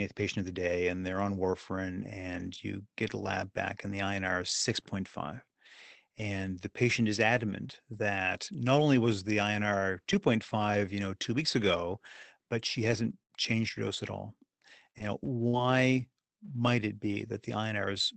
20th patient of the day and they're on warfarin and you get a lab back and the INR is 6.5. And the patient is adamant that not only was the INR 2.5, you know, two weeks ago, but she hasn't changed her dose at all. And why might it be that the INR is